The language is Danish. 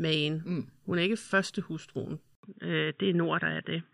magen. Mm. Hun er ikke første hustruen. Øh, det er Nord, der er det.